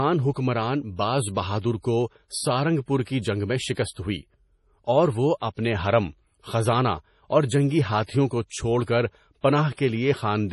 حکمران باز بہادر کو سارنگ پور کی جنگ میں شکست ہوئی اور وہ اپنے حرم، خزانہ اور جنگی ہاتھیوں کو چھوڑ کر پناہ کے لیے خاندیش